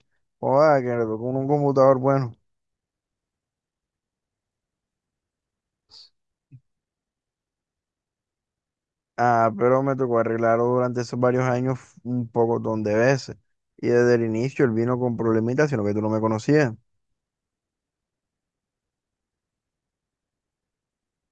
joda, que le tocó un, un computador bueno. Ah, pero me tocó arreglarlo durante esos varios años un poco de veces. Y desde el inicio él vino con problemitas, sino que tú no me conocías.